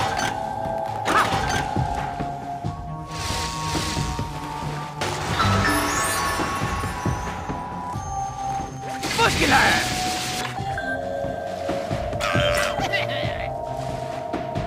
muscular!